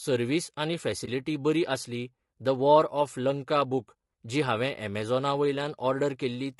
service आनी facility बरी आसली the war of Lanka book जी हांवें एमेजेना वयल्यान ओर्डर केल्ली